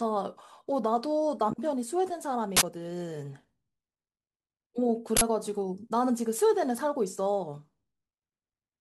어, 나도 남편이 스웨덴 사람이거든. 오 그래가지고 나는 지금 스웨덴에 살고 있어.